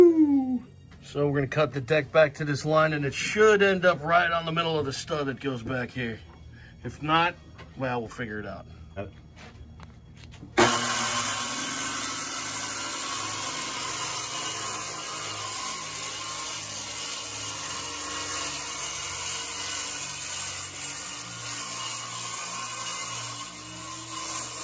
we're gonna cut the deck back to this line and it should end up right on the middle of the stud that goes back here. If not, well, we'll figure it out. Uh,